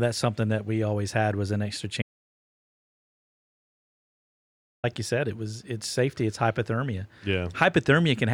that's something that we always had was an extra change like you said, it was it's safety, it's hypothermia. Yeah, hypothermia can